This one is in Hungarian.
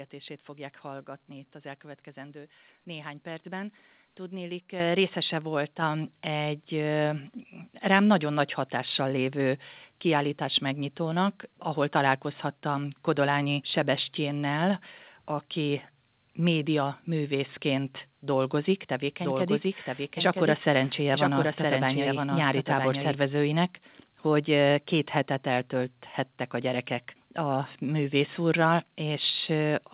beszélgetését fogják hallgatni itt az elkövetkezendő néhány percben. Tudnélik, részese voltam egy rám nagyon nagy hatással lévő kiállítás megnyitónak, ahol találkozhattam Kodolányi Sebestyénnel, aki média művészként dolgozik, tevékenykedik, és akkor a szerencséje van a tatabányai nyári tábor szervezőinek, hogy két hetet eltölthettek a gyerekek a művész úrral, és